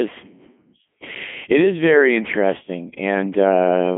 is it is very interesting, and uh,